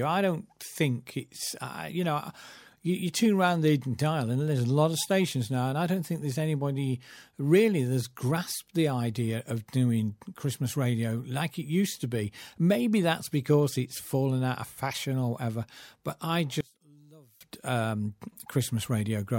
I don't think it's, uh, you know, you, you tune around the dial and there's a lot of stations now, and I don't think there's anybody really has grasped the idea of doing Christmas radio like it used to be. Maybe that's because it's fallen out of fashion or whatever, but I just loved um, Christmas radio growing